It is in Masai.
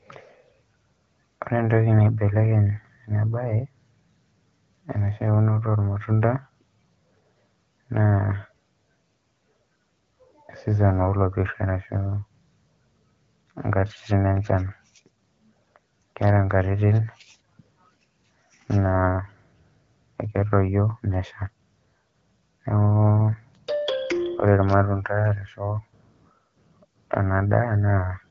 Ore entoki nibelekeny ena mbae enoshi unoto ormatunda naa season olopir arashu nkatititin enchan keetae natitin naa ekitoyio meshaa neeku ore irmatunda arashu ena daa